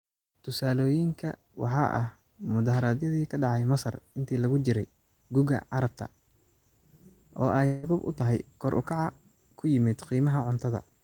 Tusaalooyinka waxaa ah mudaaharaadyadii ka dhacay Masar intii lagu jiray "Guga Carabta" oo ay sabab u tahay kor u kaca ku yimid qiimaha cuntada.